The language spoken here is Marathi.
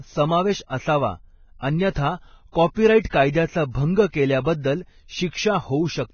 समावेश असावा अन्यथा कॉपीराईट कायद्याचा भंग केल्याबद्दल शिक्षा होऊ